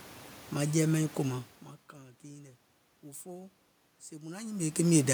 maŋ jɛi maiŋ kòmȧŋ maŋ kààìŋ kii nyiŋ nɛ̀, òfoo sèè mùŋ naŋ nyìmèè mìè